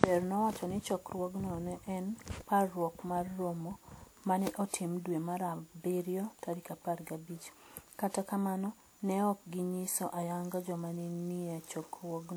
nowacho ni chokruogno ne en "parruok mar romo ma ne otim dwe mar abirio 15", kata kamano ne ok ginyiso ayanga joma ne nie chokruogno